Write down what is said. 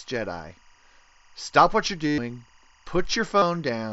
Jedi, stop what you're doing, put your phone down,